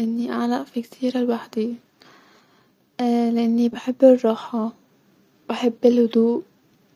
اني اعلق في جزيره لوحدي-لاني بحب الراحه-وبحب الهدوء-راحه